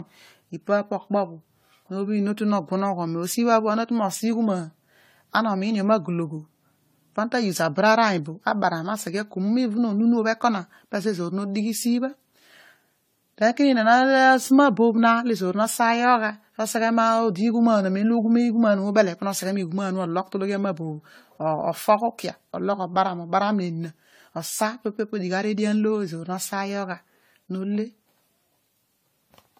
ibam even onunu ekona pizo ezoor no dighi sibha den kin inon ara suma bobh na olo ezoor no osaayogh gha, oseghe iniighuman ama ughum ighuman obho ubele po kpo miighunan obho ologh tologhi ama bobho bho o fogh, ologh ukia obaram, obaram ne ena osa, ipa bho pii digh ari edian olo ezoor nosa oyogh gha nole.